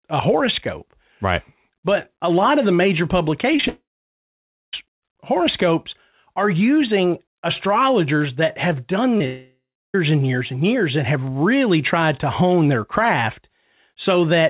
a horoscope. Right. But a lot of the major publications horoscopes are using astrologers that have done this years and years and years and have really tried to hone their craft so that